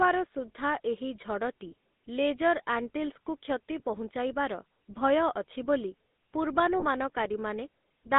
ସୁଦ୍ଧା ଏହି ଝଡ଼ଟି ଲେଜର୍‌ ଆଣ୍ଟିଲ୍‌ସ୍‌କୁ କ୍ଷତି ପହୁଞ୍ଚାଇବାର ଭୟ ଅଛି ବୋଲି ପୂର୍ବାନୁମାନକାରୀମାନେ